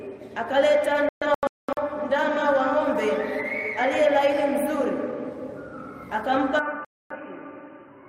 akaleta ndama wa ng'ombe aliyelaini mzuri akampa mtumishi,